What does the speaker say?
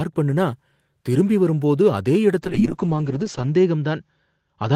Park பண்ணுனா திரும்பி வரும்போது அதே இடத்துல இருக்குமாங்கறது சந்தேகம் தான். அதான்